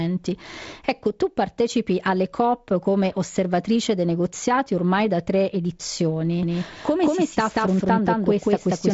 recenti. Ecco, tu partecipi alle COP come osservatrice dei negoziati ormai da tre edizioni. Come si sta affrontando questa questione